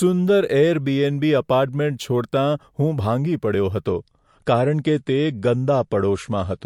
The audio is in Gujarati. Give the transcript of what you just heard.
સુંદર એરબીએનબી એપાર્ટમેન્ટ છોડતા હું ભાંગી પડ્યો હતો કારણ કે તે ગંદા પડોશમાં હતું.